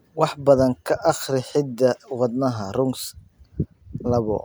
Wax badan ka akhri hidda-wadaha RUNX labo.